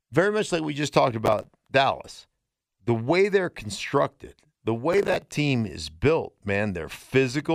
very much like we just talked about Dallas. The way they're constructed, the way that team is built, man, they're physical.